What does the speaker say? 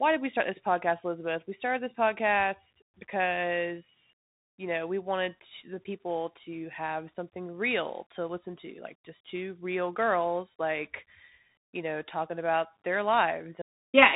why did we start this podcast, Elizabeth? We started this podcast because you know, we wanted the people to have something real to listen to, like just two real girls, like you know, talking about their lives. Yeah,